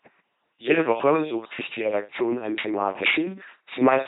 Jede Woche sucht sich die Redaktion einen thematischen, zumeist